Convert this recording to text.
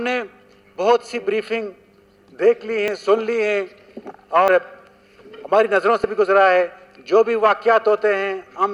हमने बहुत सी ब्रीफिंग देख ली हैं सुन ली हैं और हमारी नज़रों से भी गुजरा है जो भी वाक़ात होते हैं हम